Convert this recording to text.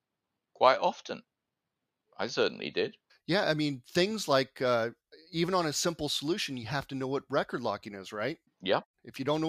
quite often. I certainly did. Yeah, I mean, things like uh, even on a simple solution, you have to know what record locking is, right? Yeah. If you don't know